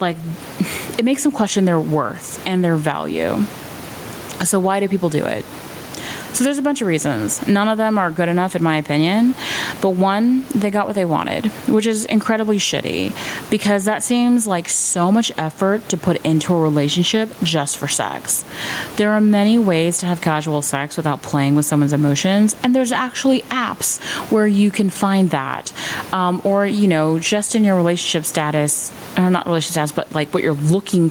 like it makes them question their worth and their value. So, why do people do it? So there's a bunch of reasons. None of them are good enough, in my opinion. But one, they got what they wanted, which is incredibly shitty because that seems like so much effort to put into a relationship just for sex. There are many ways to have casual sex without playing with someone's emotions, and there's actually apps where you can find that. Um, or, you know, just in your relationship status, or not relationship status, but like what you're looking